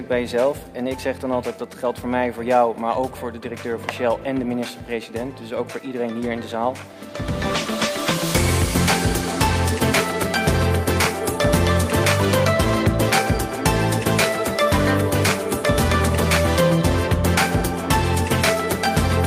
bij jezelf. En ik zeg dan altijd dat geldt voor mij, voor jou, maar ook voor de directeur van Shell en de minister-president. Dus ook voor iedereen hier in de zaal.